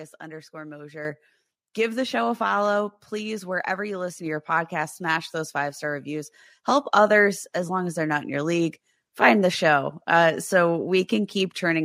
underscore Mosher. Give the show a follow, please, wherever you listen to your podcast. Smash those five star reviews. Help others as long as they're not in your league find the show uh, so we can keep churning